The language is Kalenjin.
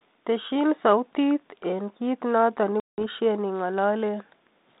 Tesyin sautit eng kiit noto ipoishen ingalalen